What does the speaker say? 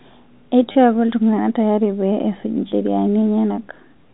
Eitu eeku ltung'ana tayari pee esuj ncheriaani enyenak